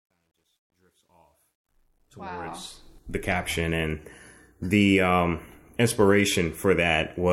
kind of just drifts off towards wow. the caption. And the um, inspiration for that